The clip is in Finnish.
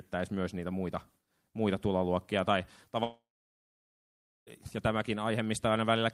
mietittäisiin myös niitä muita, muita tuloluokkia, tai tavallaan ja tämäkin aihe, mistä aina välillä